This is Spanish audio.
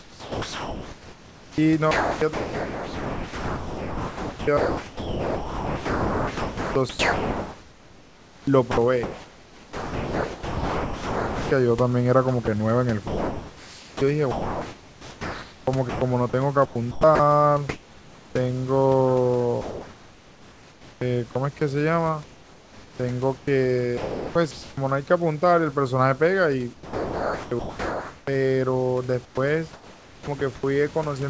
sí, sí. Sí, no, fíjate que a mí me salió salido Mr. Fantastic en las partidas y digamos como que cuando lo empe- cuando salió, lo probé. Porque yo ta- cuando salió Mr. Fantástica yo también era como que nuevo en el juego. Y yo dije, bueno, ah, como que como no tengo que apuntar, tengo, eh, ¿cómo es que se llama? Tengo que, pues como no hay que apuntar, el personaje pega y la verdad me gustaba. Pero después como que fui eh, conociendo